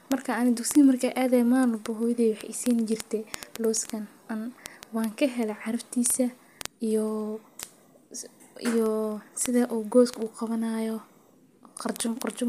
Markaan aniga dugsiga markay aadeys maaiin walbo hooyeydi waxay isin jirtay looskan. Ana waan ka heley carifthisa iyo, iyo sida agoo goos u qabanayo. Qarjum qarjumuhu